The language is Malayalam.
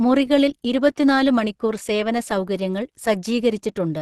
മുറികളിൽ ഇരുപത്തിനാല് മണിക്കൂർ സേവന സൗകര്യങ്ങൾ സജ്ജീകരിച്ചിട്ടുണ്ട്